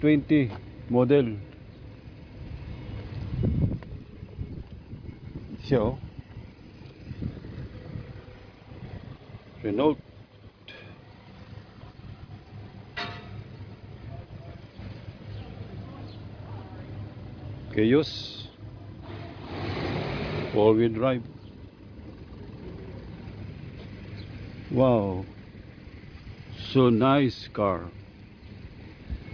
2020 model. Siya oh. Renault Renault Chaos all-wheel drive wow so nice car